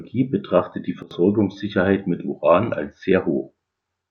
betrachtet die Versorgungssicherheit mit Uran als sehr hoch.